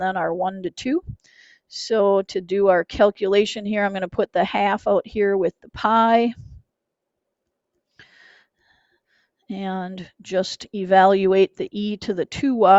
then are 1 to 2. So to do our calculation here, I'm going to put the half out here with the pi and just evaluate the e to the 2y.